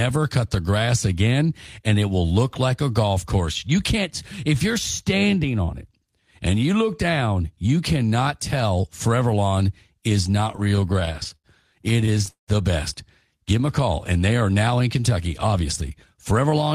never cut the grass again, and it will look like a golf course. You can't, if you're standing on it and you look down, you cannot tell Forever Lawn is not real grass. It is the best. Give them a call, and they are now in Kentucky, obviously.